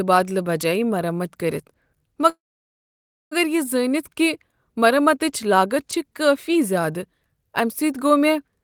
متبادلہ بجایہ مرمت کٔرتھ، مگر یہ زٲنتھ کہ مرمتٕچ لاگت چھےٚ کٲفی زیادٕ، امہ سۭتۍ گوٚو مےٚ